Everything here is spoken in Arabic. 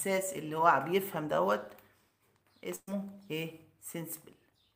اللي هو بيفهم دوت اسمه ايه سنسبل